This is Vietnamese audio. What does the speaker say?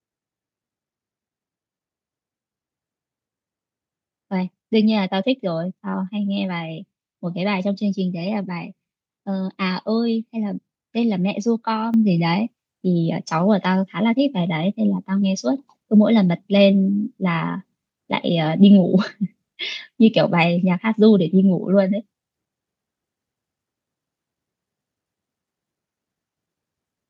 vậy đương nhiên là tao thích rồi. Tao hay nghe bài một cái bài trong chương trình đấy là bài ờ, à ơi hay là đây là mẹ ru con gì đấy. Thì ờ, cháu của tao khá là thích bài đấy nên là tao nghe suốt. Cứ mỗi lần bật lên là lại ờ, đi ngủ như kiểu bài nhạc hát ru để đi ngủ luôn đấy.